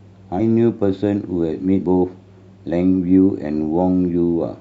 I knew person who has met both Lan Yoo and Wong Yoon Wah